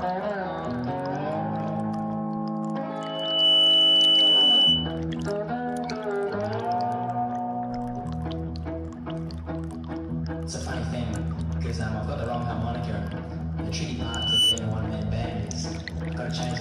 because um, I've got the wrong harmonica. The tricky part to being a one-man band is I've got to change